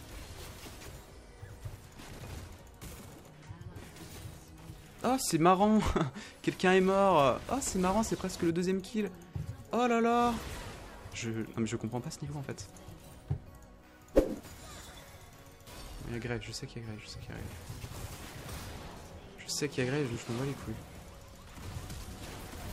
Oh, c'est marrant Quelqu'un est mort Oh, c'est marrant, c'est presque le deuxième kill Oh là là je... Non ah, mais je comprends pas ce niveau en fait. Il y a grève, je sais qu'il y a grève, je sais qu'il y a grève. Je sais qu'il y a grève, je m'en les couilles.